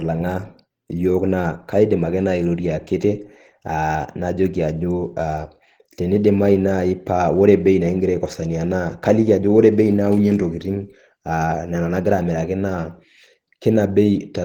natalanga iyiok naa kaidim ake naai airorie akiti. Najoki ajo tenidimayu naai paa wore bei nikikira aikosaniyia naa kaliki ajo wore bei nayaunyie intokitin niana naakira amiraki naa kina bei